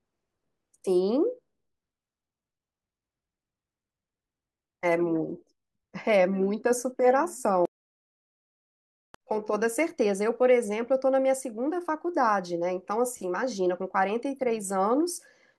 sim, é muito. É muita superação, com toda certeza. Eu, por exemplo, eu estou na minha segunda faculdade, né? Então, assim, imagina, com 43 anos,